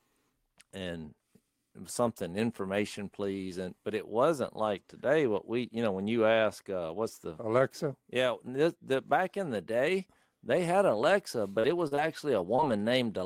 and something information please and but it wasn't like today what we you know when you ask uh, what's the alexa yeah the, back in the day they had alexa but it was actually a woman named